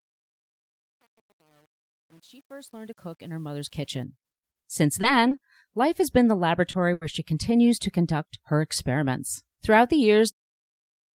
began more than two decades ago when she first learned to cook in her mother's kitchen. Since then, life has been the laboratory where she continues to conduct her experiments. Throughout the years, Nealy has designed